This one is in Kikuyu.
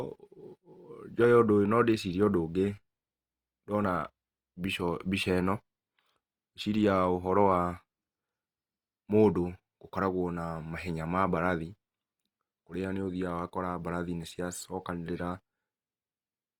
njoe ũndũ ũyũ no ndĩcirie ũndũ ũngĩ ndona mbica ĩno, ngeciria ũhoro wa mũndũ ũkoragwo na mahenya ma mbarathi, kũrĩa nĩũthiaga ũgakora mbarathi nĩciacokanĩrĩra